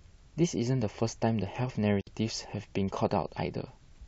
this isn't the first time the health narratives have been called out either